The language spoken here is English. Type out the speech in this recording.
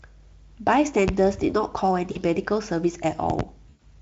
bystanders did not call any medical service at all